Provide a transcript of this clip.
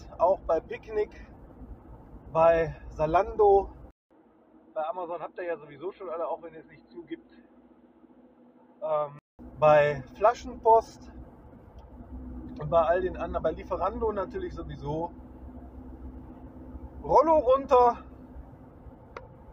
auch bei Picknick, bei Salando, bei Amazon habt ihr ja sowieso schon alle, auch wenn ihr es nicht zugibt ähm, bei Flaschenpost und bei all den anderen, bei Lieferando natürlich sowieso. Rollo runter,